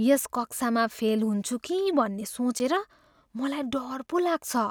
यस कक्षामा फेल हुन्छु कि भन्ने सोचेर मलाई डर पो लाग्छ।